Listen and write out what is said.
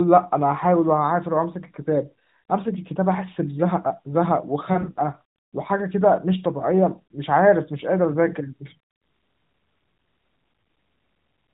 لأ أنا هحاول وهعافر وأمسك الكتاب أمسك الكتاب أحس بزهق زهق وخنقة وحاجة كده مش طبيعية مش عارف مش قادر أذاكر